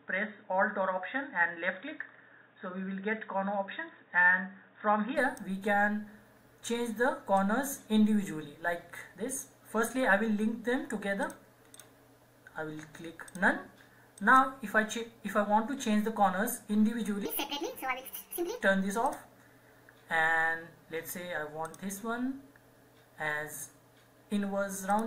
press alt or option and left click so we will get corner options and from here we can change the corners individually like this firstly I will link them together I will click none now if I if I want to change the corners individually separately so I will simply turn this off and let's say I want this one as inverse